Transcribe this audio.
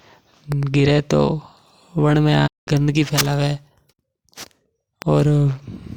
धीरै सै आइ ने मनका रै